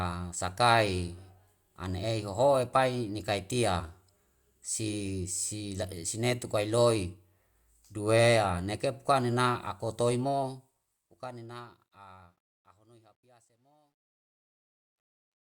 sakai ane ei hoho'e pai ni kaitia si sine tukai loi duwe'a neke puka nena aku toi mo, puka nena ahonoi hapiase mo me aku